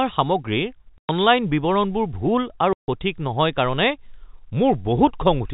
সামগ্ৰীৰ অনলাইন বিৱৰণবোৰ ভুল আৰু সঠিক নহয় কাৰণে মোৰ বহুত খং